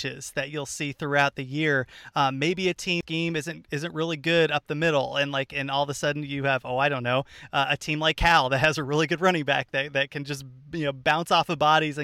that you'll see throughout the year. Um, maybe a team's scheme isn't isn't really good up the middle, and like and all of a sudden you have oh I don't know uh, a team like Cal that has a really good running back that, that can just you know bounce off of bodies and